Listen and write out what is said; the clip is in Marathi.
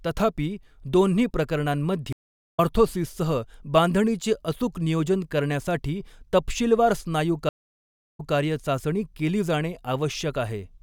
तथापि, दोन्ही प्रकरणांमध्ये, ऑर्थोसिससह बांधणीचे अचूक नियोजन करण्यासाठी तपशीलवार स्नायू कार्य चाचणी केली जाणे आवश्यक आहे.